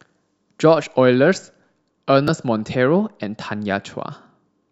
George Oehlers Ernest Monteiro and Tanya Chua